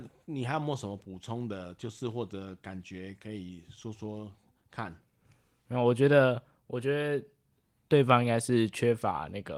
你还有没有什么补充的？就是或者感觉可以说说看。那我觉得，我觉得对方应该是缺乏那